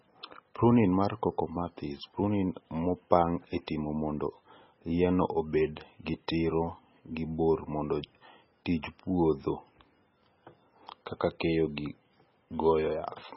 pruning mar cocoa mathis, pruning mopang itimo mondo yienno obed gi tiro gi borr mondo tij puodho (kaka keyo gi goyo yath)